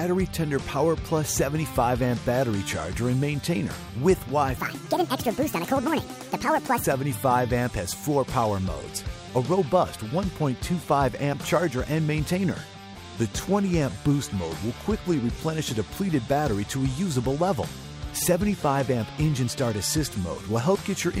Battery Tender Power Plus 75 amp battery charger and maintainer with Wi Fi. Get an extra boost on a cold morning. The Power Plus 75 amp has four power modes, a robust 1.25 amp charger and maintainer. The 20 amp boost mode will quickly replenish a depleted battery to a usable level. 75 amp engine start assist mode will help get your